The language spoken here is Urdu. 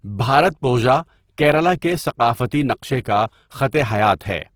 بھارتپوژا کیرالہ کے ثقافتی نقشے کا خط حیات ہے۔